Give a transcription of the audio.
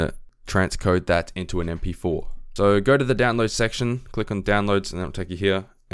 to transcode that into an MP4. So go to the downloads section, click on downloads, and that'll take you here